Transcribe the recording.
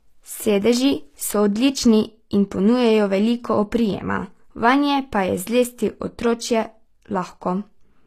Sedeži so odlični in ponujajo veliko oprijema, vanje pa je zlesti otročje lahko.